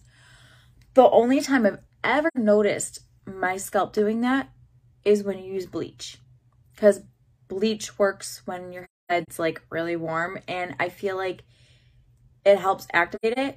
the only time I've ever noticed my scalp doing that is when you use bleach because bleach works when your head's like really warm and I feel like it helps activate it.